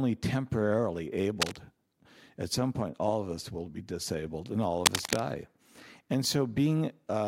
temporarily abled. At some point, all of us will be disabled and all of us die. And so being uh,